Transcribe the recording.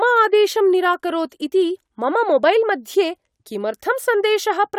आदेशं निराकरोत् इति मम मोबैल् मध्ये किमर्थं सन्देशः